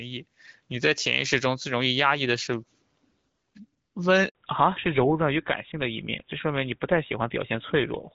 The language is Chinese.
意。你在潜意识中最容易压抑的是温啊是柔软与感性的一面，这说明你不太喜欢表现脆弱，或